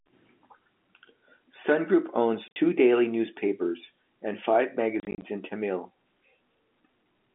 Sun Group owns two daily newspapers and five magazines in Tamil.